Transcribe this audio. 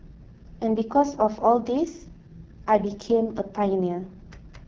and because of all this I became a pioneer